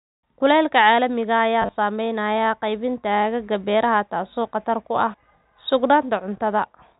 Kulaylka caalamiga ah ayaa saameynaya qaybinta aagagga beeraha, taasoo khatar ku ah sugnaanta cuntada.